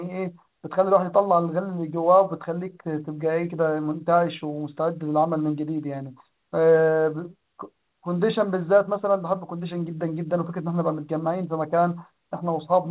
ايه بتخلي الواحد يطلع الغل اللي جواه وبتخليك تبقى ايه كده منتعش ومستعد للعمل من جديد يعني آه... ب- ك- كونديشن بالذات مثلا بحب كونديشن جدا جدا وفكره ان احنا نبقى متجمعين في مكان احنا واصحابنا